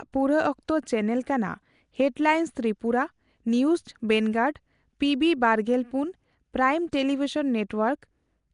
ᱯᱩᱨᱟᱚᱠᱛᱚ channel ᱠᱟᱱᱟ headlines Tripura, news Vanguard, PB ᱵᱟᱨᱜᱮᱞᱯᱩᱱ, prime television network,